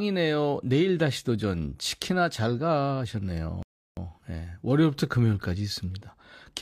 꽝이네요. 내일 다시 도전 치킨아 잘가 셨네요 예, 월요일부터 금요일까지 있습니다.